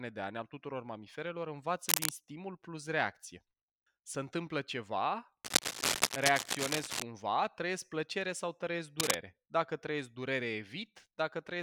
de ani al tuturor mamiferelor învață din stimul plus reacție. Se întâmplă ceva, reacționez cumva, trăiesc plăcere sau trăiesc durere. Dacă trăiesc durere, evit, dacă trăiesc